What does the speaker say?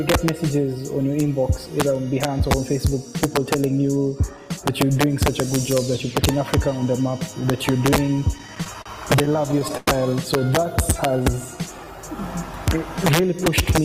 get messages on your inbox either on Behance or on Facebook people telling you that you're doing such a good job, that you're putting Africa on the map, that you're doing, they love your style. So that has really pushed